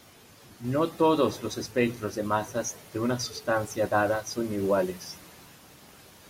No todos los espectros de masas de una sustancia dada son iguales.